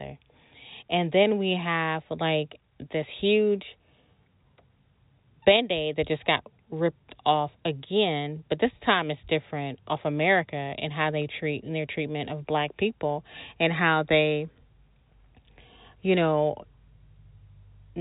and then we have like this huge band-aid that just got ripped off again, but this time it's different off America and how they treat and their treatment of black people and how they you know